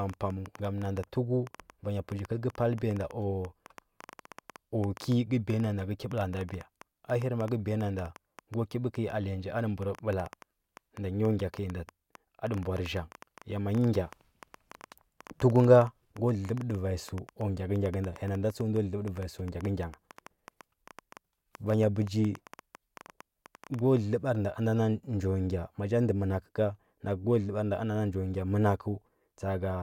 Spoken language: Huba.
pam paməu ng ana nda tuku vanya pəchi kəl ka palbiyada aku ki ka ki biya nan da biya ahir maka biya nan da ko kə bə kəi alenya nji nda hyo gya kəi nda atə mbor zhang ja ma hya gya tuku nga ko lələtə vanya sə aku gyakəgya kənda ya nan da tsəu ndo lələbtə vanya səu aku gyakəgya ngha vanya ɓəji ko lələbar nda dnda njo gya macha ndə mənakə ka nakə ko lələbaar nda ina njo gya mənakə tsa. aka